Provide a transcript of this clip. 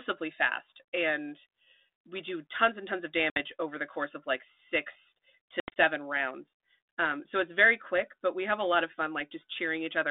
fast and we do tons and tons of damage over the course of like six to seven rounds. Um, so it's very quick, but we have a lot of fun, like just cheering each other